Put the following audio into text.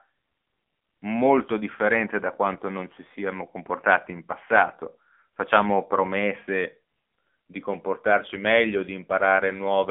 molto differente da quanto non ci siamo comportati in passato. Facciamo promesse di comportarci meglio, di imparare nuove